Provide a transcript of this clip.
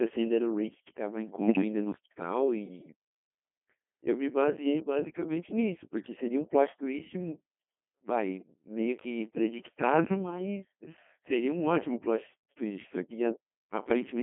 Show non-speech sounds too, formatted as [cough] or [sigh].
acontecendo era o Rick que estava em coma ainda no hospital e eu me baseei basicamente nisso, porque seria um plot twist, vai, meio que predictado, [laughs] mas seria um ótimo plot twist, só que a- aparentemente